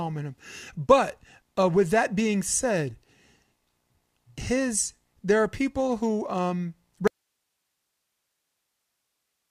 in him. But uh, with that being said, his there are people who um,